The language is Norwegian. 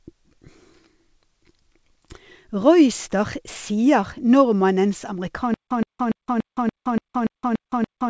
Royster sier nordmannens amerikanske